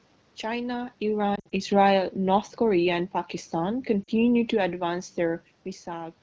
China, Iran, Israel, North Korea, and Pakistan continue to advance their missile